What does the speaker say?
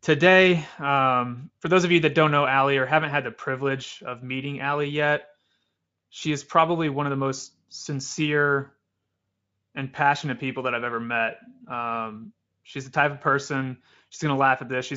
today. Um, for those of you that don't know Allie or haven't had the privilege of meeting Allie yet, she is probably one of the most sincere and passionate people that I've ever met. Um, she's the type of person, she's going to laugh at this. She's